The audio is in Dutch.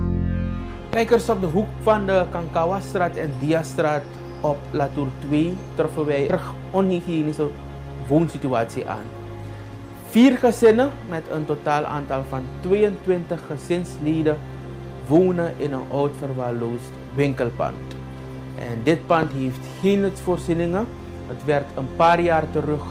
Kijkers op de hoek van de kankawa en Diastraat op Latour 2 treffen wij erg onhygiënische woonsituatie aan. Vier gezinnen met een totaal aantal van 22 gezinsleden wonen in een oud verwaarloosd winkelpand. En dit pand heeft geen nutsvoorzieningen. Het werd een paar jaar terug